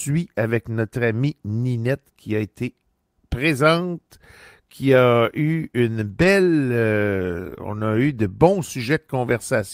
avec notre amie Ninette qui a été présente, qui a eu une belle... Euh, on a eu de bons sujets de conversation.